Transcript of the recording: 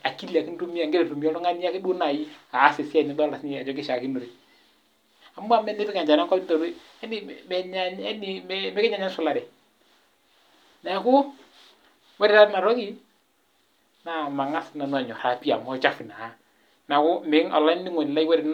akili ake entumia egira aas esiai nifolita Ajo kaisidai ama tenipik enchata enkop mikinyia ninye esulare neeku ore taata en toki mangas nanu anyoraa pii amu olchafu naa neeku olainining'oni lai ore